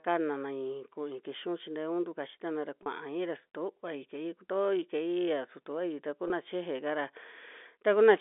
kana nai ku'i kixu chinteu ntu ka chi ta na ra kua'i ra stuvai kuie'i ku toi kuie'i a su tuvai taku na cheje kara taku na